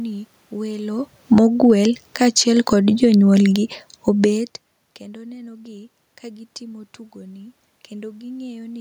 ni welo moguel kachiel kod jonyuolgi obet kendo neno gi kagi timo tugoni kendo ging'eyo ni